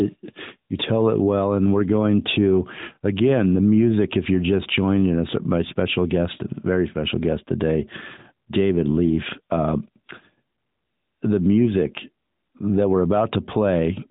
it, you tell it well, and we're going to again the music. If you're just joining us, my special guest, very special guest today, David Leaf. Uh, the music that we're about to play,